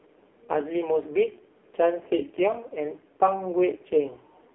Aidli Mosbit Chan Sek Keong and Pang Guek Cheng